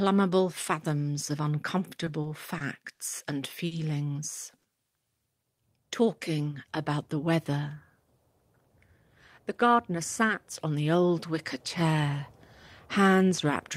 unplumbable fathoms of uncomfortable facts and feelings. Talking about the weather. The gardener sat on the old wicker chair, hands wrapped